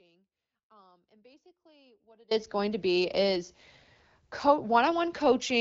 is going to be is co- one-on-one coaching